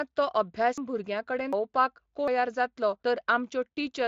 तो अभ्यासक्रम भुरग्यां कडेन पावोपाक कोण तयार जातलो तर आमच्यो टिचर्स